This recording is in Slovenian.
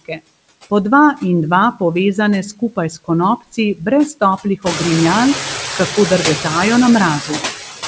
po dva in dva povezane skupaj s konopci, brez toplih ogrinjal, kako drgetajo na mrazu.